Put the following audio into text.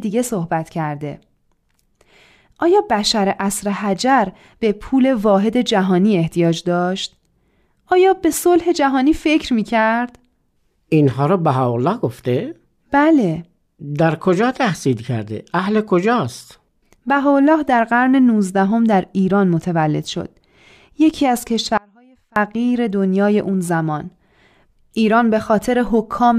دیگه صحبت کرده. آیا بشر اصر حجر به پول واحد جهانی احتیاج داشت؟ آیا به صلح جهانی فکر می کرد؟ اینها را به الله گفته؟ بله. در کجا تحصیل کرده؟ اهل کجاست؟ بهاءالله در قرن 19 هم در ایران متولد شد. یکی از کشورهای فقیر دنیای اون زمان. ایران به خاطر حکام